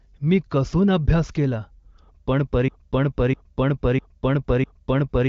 मी कसून अभ्यास केला, पण परीक्षेत